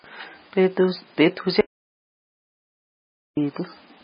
petushiek talilitu